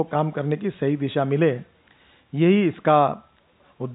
काम करने की सही दिशा मिले यही इसका उद्दिष्ट